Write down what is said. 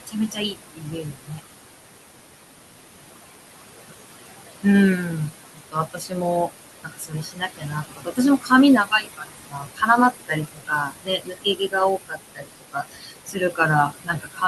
ちゃめちゃいいって言うよね。うん。ちょっと私も、なんかそれしなきゃなとか、私も髪長いからさ、絡まったりとか、ね、抜け毛が多かったりとかするから、なんか髪の